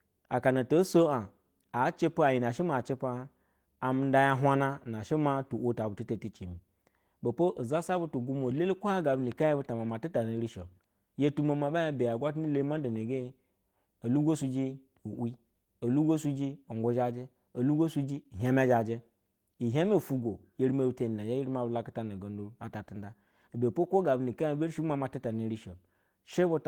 akano too so aa cepe iyi ne shɛ maa a cepe, a nda ya uhwahjna na shɛ maa tu iwo to butu ata ti cini. Ibɛ poi zasa butu gwuma elele kwo ee hie-j gabu ni ikenyɛ bu ta mama tetana yishe o yo tumo maa e hiej beyi agwatana leni ma nda negeye, olugwo siyi uwi, olugwo suji ungwu zhajɛ olugwu suji ihɛmɛ zhejɛ thiemɛ ufwugwo eri me bi teneni na eri ma bu laketana ugondu atate nda ebe po kwo gabu niikenyɛ bu bi eri shi bu mama tetana rishe o. Shɛ butu